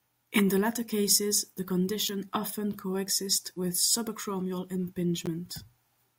In the latter cases the condition often co-exist with subacromial impingement.